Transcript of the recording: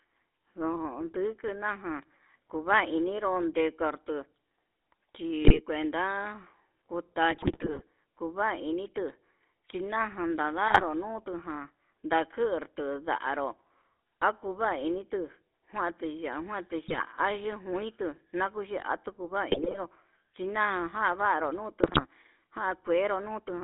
No'o ndukuna ján kuva'a inenro ndekondutu, chí kuenta kuu tachí tuu kuu vaini tuu chindajan navanru, nutuján ndakurtu ndanro nakuvainitu njuantiya njuantiya ayuu njuintu nakuya tuu nguan enero, china vanru nutuján jan kuero nutuján